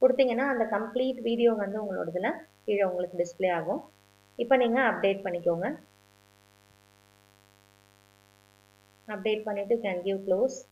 கொடுத்தீங்கன்னா அந்த complete video வந்து உங்களோட இதில் கீழே உங்களுக்கு டிஸ்பிளே ஆகும் இப்போ நீங்கள் அப்டேட் பண்ணிக்கோங்க அப்டேட் பண்ணிவிட்டு கேன் கிவ் க்ளோஸ்